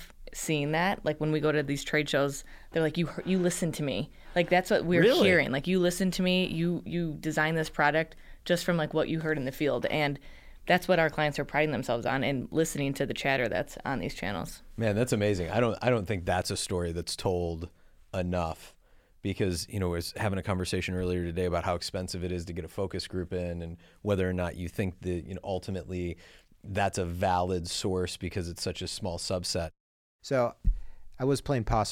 seeing that like when we go to these trade shows they're like you you listen to me like that's what we're really? hearing like you listen to me you you design this product just from like what you heard in the field and that's what our clients are priding themselves on and listening to the chatter that's on these channels man that's amazing i don't i don't think that's a story that's told enough because you know I was having a conversation earlier today about how expensive it is to get a focus group in and whether or not you think that you know ultimately that's a valid source because it's such a small subset. So I was playing possum